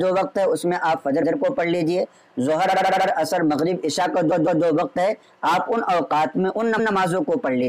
जो वक्त है उसमें आप फजर को पढ़ लीजिए जहर असर मगरब इशा का जो वक्त है आप उन अवकात में उन नमाजों को पढ़